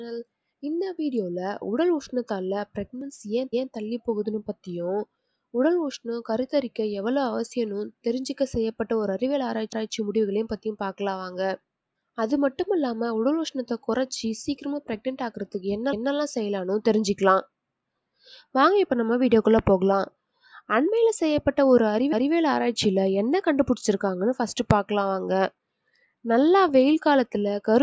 channel இந்த வீடியோவில் உடல் உஷ்ணத்தால் ப்ரெக்னன்சி ஏன் தள்ளி போகுதுன்னு பற்றியும் உடல் உஷ்ணம் கருத்தரிக்க எவ்வளோ அவசியம்னு தெரிஞ்சிக்க செய்யப்பட்ட ஒரு அறிவியல் ஆராய்ச்சி முடிவுகளையும் பற்றியும் பார்க்கலாம் வாங்க அது மட்டும் இல்லாமல் உடல் உஷ்ணத்தை குறைச்சி சீக்கிரமாக ப்ரெக்னென்ட் ஆகிறதுக்கு என்னெல்லாம் செய்யலான்னு தெரிஞ்சுக்கலாம் வாங்க இப்போ நம்ம வீடியோக்குள்ளே போகலாம் அண்மையில் செய்யப்பட்ட ஒரு அறிவியல் ஆராய்ச்சியில் என்ன கண்டுபிடிச்சிருக்காங்கன்னு ஃபஸ்ட்டு பார்க்கலாம் வாங்க நல்லா வெயில் காலத்தில்